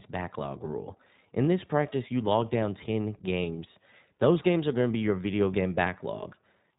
backlog rule. In this practice, you log down 10 games. Those games are going to be your video game backlog.